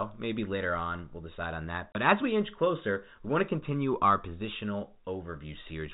Maybe later on we'll decide on that. But as we inch closer, we want to continue our positional overview series